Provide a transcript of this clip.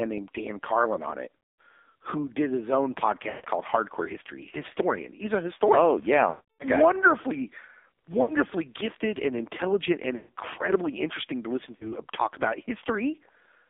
named Dan Carlin on it who did his own podcast called Hardcore History Historian. He's a historian. Oh yeah, guy wonderfully wonderfully gifted and intelligent and incredibly interesting to listen uh, talk about history.